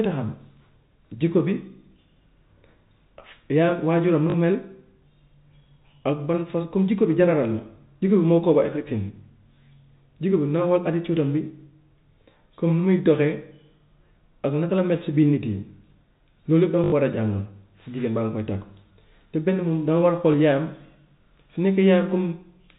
a xam jikko bi, yaayam waajuram nu mu mel ak ban faç- comme jikko bu jikko bi moo every time. Jikko bi na xool attitude am bi, comme nu muy doxee ak naka la mel si biir nit yi, loolu yëpp danga ko war a jànga si jigéen baa nga koy takk. te benn bi danga war a xool yaayam, su nekkee yaayam comme